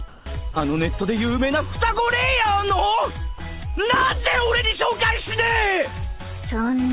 あのネットで有名な双子レイヤーのなぜ俺に紹介しねえそん